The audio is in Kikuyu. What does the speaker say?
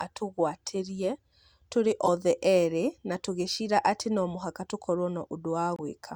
atũgwatirĩe tũrĩ othe erĩ na tũgĩĩcirĩa atĩ no mũhaka tũkorwo na ũndũwa gwĩka.